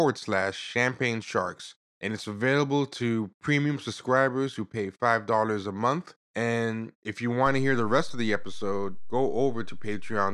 forward slash champagne sharks. And it's available to premium subscribers who pay $5 a month and if you want to hear the rest of the episode, go over to